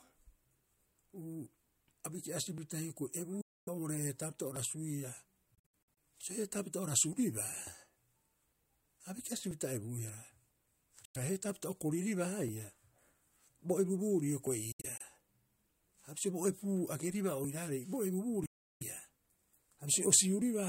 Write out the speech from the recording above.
Uu, abiki'asipita hioko'i ebuihara oo'ore heetapita o rasuia. Bisio heetaapita o rasuribaa, a biki'asipita ebuihara, ha heetaapita o koriribaa haia bo ebubuuri hioko'i ii'aa, haia bisio bo epuu ageribaa oiraarei bo ebubuu ii'aa, ha bisio o siuribaa